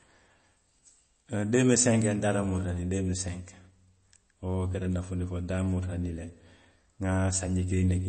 Deemili senki loñiŋ n taata muritanii deemili senki, wo le keta n a finti foloo ti, n ŋa sanji kiliŋ ne ki